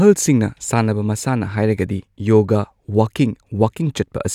ꯑꯍꯜꯁꯤꯡꯅ ꯁꯥꯟꯅꯕ ꯃꯁꯥꯟꯅ ꯍꯥꯏꯔꯒꯗꯤ ꯌꯣꯒꯥ ꯋꯥꯀꯤꯡ ꯋꯥꯀꯤꯡ ꯆꯠꯄ